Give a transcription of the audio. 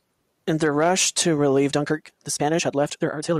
In their rush to relieve Dunkirk the Spanish had left their artillery